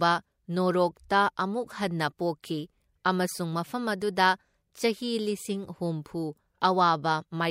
ꯅꯣꯔꯣꯛꯇ ꯑꯃꯨꯛ ꯍꯟꯅ ꯄꯣꯛꯈꯤ ꯑꯃꯁꯨꯡ ꯃꯐꯝ ꯑꯗꯨꯗ ꯆꯍꯤ ꯂꯤꯁꯤꯡ ꯍꯨꯝꯐꯨ ꯑꯋꯥꯕ